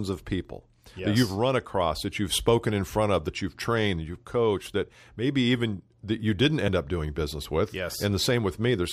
of people yes. that you've run across, that you've spoken in front of, that you've trained, that you've coached, that maybe even that you didn't end up doing business with. Yes. And the same with me. There's